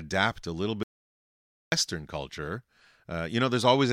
adapt a little bit Western culture uh, you know, there's always an